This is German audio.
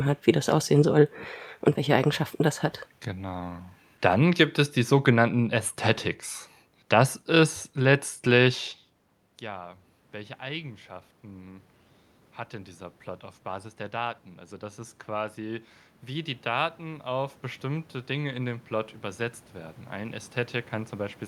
hat, wie das aussehen soll und welche Eigenschaften das hat. Genau. Dann gibt es die sogenannten Aesthetics. Das ist letztlich, ja, welche Eigenschaften hat denn dieser Plot auf Basis der Daten? Also das ist quasi, wie die Daten auf bestimmte Dinge in dem Plot übersetzt werden. Ein Ästhetik kann zum Beispiel sein,